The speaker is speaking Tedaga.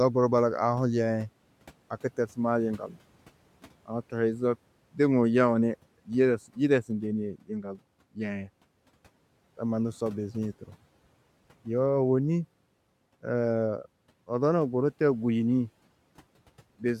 guru balak aũ hu yeĩ, haki tersumãá yiŋgaldu, aũ to hi zo, diŋuũ ni yiders yidersu njenîe yiŋgaldu yeĩ, to mannu so bizi-ĩ turo. Yoo ôwonni odo nuũ guru teu gûyuni, bizi-ĩ